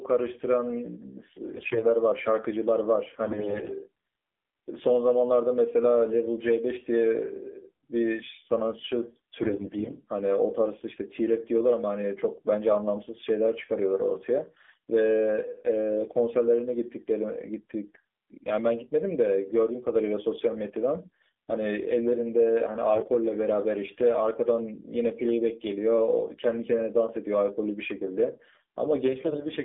karıştıran s- şeyler var, şarkıcılar var. Hani Son zamanlarda mesela Level C5 diye bir sanatçı türedi diyeyim. Hani o tarz işte T-rap diyorlar ama hani çok bence anlamsız şeyler çıkarıyorlar ortaya. Ve e, konserlerine gittikleri gittik. Yani ben gitmedim de gördüğüm kadarıyla sosyal medyadan hani ellerinde hani alkolle beraber işte arkadan yine playback geliyor. O kendi kendine dans ediyor alkollü bir şekilde. Ama gençler de bir